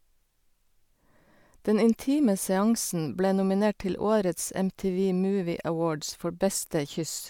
Den intime seansen ble nominert til årets MTV Movie Awards for beste kyss.